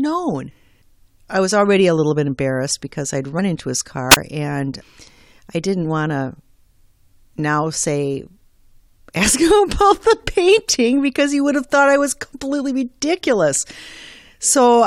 known. I was already a little bit embarrassed because I'd run into his car and I didn't want to now say ask him about the painting because he would have thought I was completely ridiculous. So